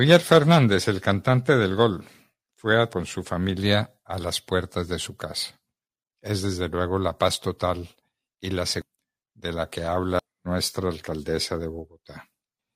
Javier Fernández, el cantante del gol, fue con su familia a las puertas de su casa. Es desde luego la paz total y la de la que habla nuestra alcaldesa de Bogotá.